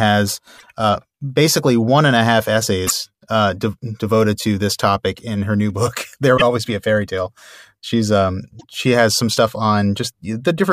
has uh, basically one and a half essays uh, de- devoted to this topic in her new book. there would always be a fairy tale. She's um, she has some stuff on just the different